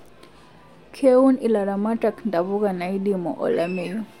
Keun ilaramatak ntapuka naidimu olameyu